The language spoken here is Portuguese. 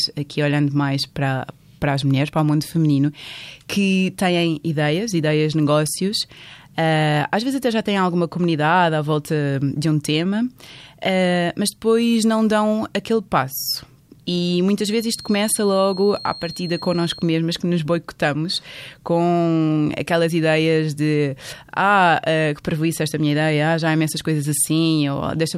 aqui olhando mais para, para as mulheres, para o mundo feminino, que têm ideias, ideias, negócios, Uh, às vezes até já têm alguma comunidade à volta de um tema, uh, mas depois não dão aquele passo. E muitas vezes isto começa logo à partida connosco mesmas, que nos boicotamos com aquelas ideias de ah, uh, que prejuízo esta minha ideia, ah, já há imensas coisas assim, ou ah, deixa-me